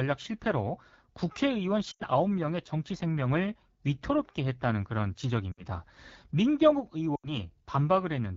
전략 실패로 국회의원 59명의 정치 생명을 위태롭게 했다는 그런 지적입니다. 민경욱 의원이 반박을